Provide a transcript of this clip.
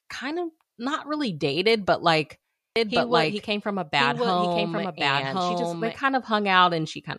kind of not really dated, but like he was he came from a bad home and she just they kind of hung out and she kind